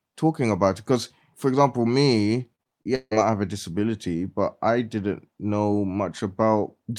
talking about it. Because, for example, me, yeah, I might have a disability, but I didn't know much about